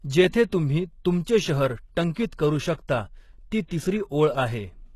जेथे तुम्ही तुमचे शहर टंकित करू शकता, ती तिसरी ओळ आहे.